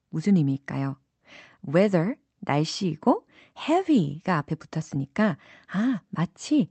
무슨 의미일까요? weather 날씨이고 heavy가 앞에 붙었으니까 아 마치